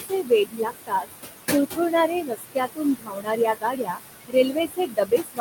वेध लागताच खुळखुळणारे रस्त्यातून धावणाऱ्या गाड्या रेल्वेचे डबेच वाटतात.